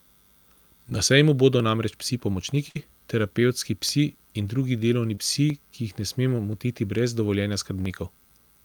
Na sejmu bodo namreč psi pomočniki, terapevtski psi in drugi delovni psi, ki jih ne smemo motiti brez dovoljenja skrbnikov.